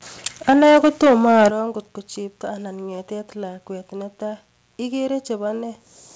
Ane kotoma aro ngokto chepto anan ng'etet lakwet, netae igeere chebo ne?